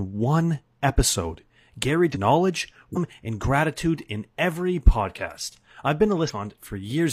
one episode. Gary knowledge, and gratitude in every podcast. I've been a content for years